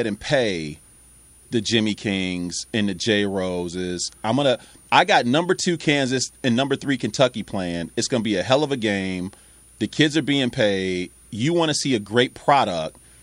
and pay the Jimmy Kings and the J Roses. I'm gonna I got number two Kansas and number three Kentucky playing. It's gonna be a hell of a game. The kids are being paid. You wanna see a great product.